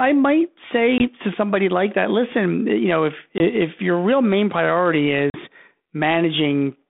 I might say to somebody like that, listen, you know, if if your real main priority is managing